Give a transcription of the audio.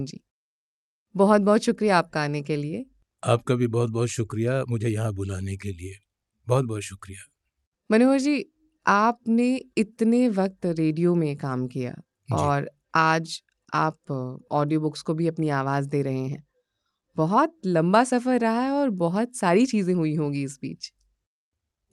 जी बहुत बहुत शुक्रिया आपका आने के लिए आपका भी बहुत बहुत शुक्रिया मुझे यहाँ बुलाने के लिए बहुत बहुत शुक्रिया मनोहर जी आपने इतने वक्त रेडियो में काम किया और आज आप ऑडियो बुक्स को भी अपनी आवाज़ दे रहे हैं बहुत लंबा सफ़र रहा है और बहुत सारी चीज़ें हुई होंगी इस बीच